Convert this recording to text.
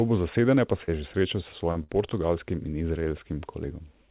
robu zasedanja pa se je že srečal s svojim portugalskim in izraelskim kolegom.